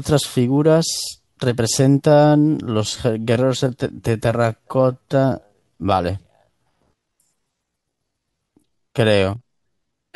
otras figuras representan los guerreros de, te- de terracota? Vale, creo,